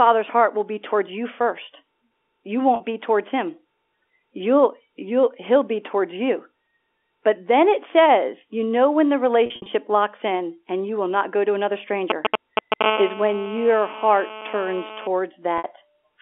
father's heart will be towards you first. You won't be towards him. You'll, you'll, he'll be towards you. But then it says, you know when the relationship locks in and you will not go to another stranger is when your heart turns towards that